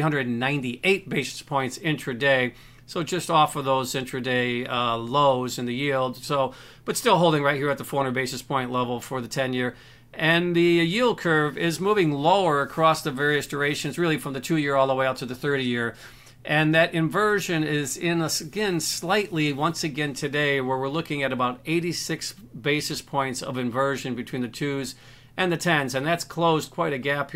398 basis points intraday. So just off of those intraday uh, lows in the yield. So, but still holding right here at the 400 basis point level for the 10 year. And the yield curve is moving lower across the various durations, really from the two year all the way out to the 30 year. And that inversion is in us again slightly once again today, where we're looking at about 86 basis points of inversion between the twos and the tens. And that's closed quite a gap